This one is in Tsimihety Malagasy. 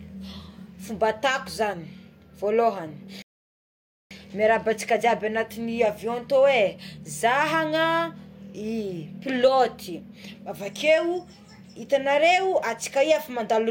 Fomba ataoko zany voalohany miarahaba antsika jiaby anaty avion to é zahana i pilôty, avakeo itanareo antsika io efa mandalo